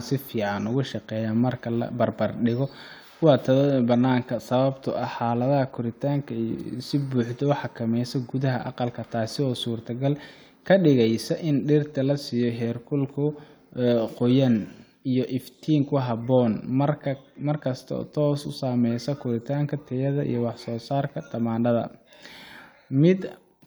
si fiican uga shaqeysaa marka la barbar dhigo tan lagu beero bannaanka sababtoo ah xaaladaha koritaanka waxaa si buuxda loo xakameeyaa gudaha aqalka taasoo suurtogal ka dhigaysa in dhirta la siiyo heerkul, qoyaanka, iyo iftiin ku habboon mar kasta taasoo toos u saameysa korriinta tayada iyo wax soo saarka tamaandhada mid